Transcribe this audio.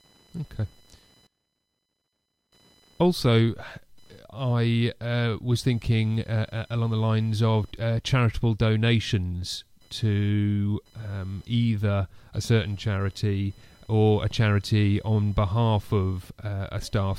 Okay. Also, I uh, was thinking uh, uh, along the lines of uh, charitable donations to um, either a certain charity or a charity on behalf of uh, a staff